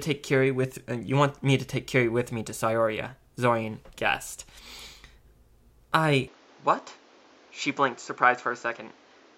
take Kiri with uh, you want me to take Kiri with me to Cyoria? Zorian guessed. I. what? She blinked, surprised for a second.